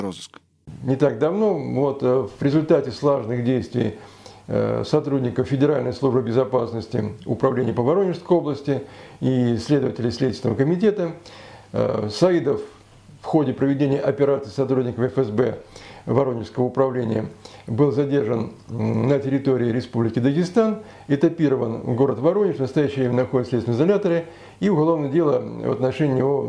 розыск. Не так давно, вот э, в результате слаженных действий Э, сотрудников Федеральной службы безопасности Управления по Воронежской области и следователей Следственного комитета. Э, Саидов в ходе проведения операции сотрудников ФСБ Воронежского управления был задержан на территории Республики Дагестан, этапирован в город Воронеж, в настоящее время находится в следственном изоляторе, и уголовное дело в отношении него